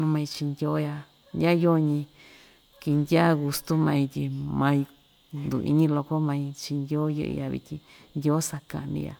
mai chii ndyoo ya ñayo‑ñi kindyaa gustu mai tyi mai nduiñi loko mai chii ndyoo yɨ'ɨ ya vityin ndyoo sa'kani ya